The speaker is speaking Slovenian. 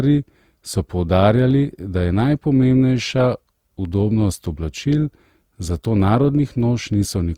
so poudarjali, da je najpomembnejša udobnost oblačil, zato narodnih noš niso